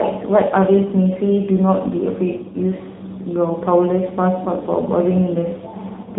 it's what others may say do not be afraid use your powerless passport for boring